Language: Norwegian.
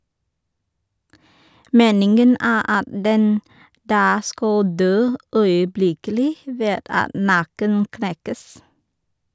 Meningen er at den da skal dø øyeblikkelig ved at nakken knekkes.